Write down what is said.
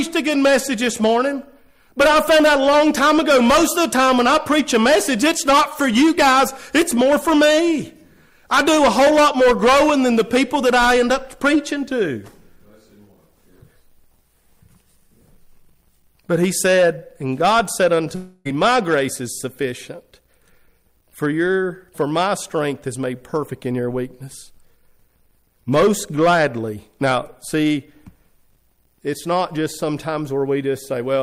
a good message this morning. But I found out a long time ago, most of the time when I preach a message, it's not for you guys, it's more for me. I do a whole lot more growing than the people that I end up preaching to. But he said, And God said unto My grace is sufficient, for, your, for my strength is made perfect in your weakness. Most gladly. Now, see, it's not just sometimes where we just say, Well,